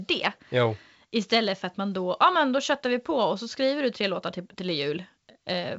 ut det. Jo. Istället för att man då, ja men då köttar vi på och så skriver du tre låtar till, till jul. Eh,